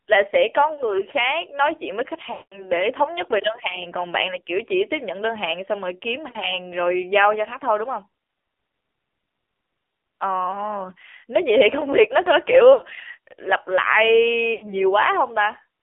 là sẽ có người khác nói chuyện với khách để thống nhất về đơn hàng, còn bạn là kiểu chỉ tiếp nhận đơn hàng xong rồi kiếm hàng rồi giao cho khách thôi đúng không? Ờ, nếu vậy thì công việc nó có kiểu lặp lại nhiều quá không ta?